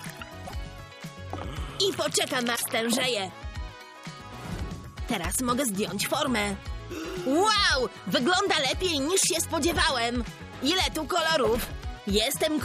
i poczekam aż stężeje. Teraz mogę zdjąć formę. Wow! Wygląda lepiej niż się spodziewałem. Ile tu kolorów! Jestem